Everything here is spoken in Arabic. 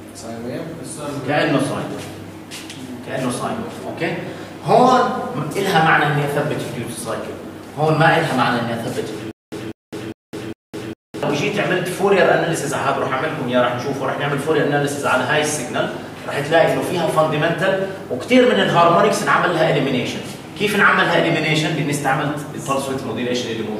كانه صايم كانه صايم اوكي هون الها معنى اني اثبت الديوتي سايكل هون ما الها معنى اني اثبت الديوتي لو جيت عملت فورير اناليسيز على هذا رح اعمل لكم اياه رح نشوفه رح نعمل فورير اناليسيز على هاي السيجنال رح تلاقي انه فيها فاندمنتال وكثير من الهارمونكس انعمل لها اليمينيشن كيف انعمل لها اليمينيشن باني استعملت البلس ويت موديليشن اللي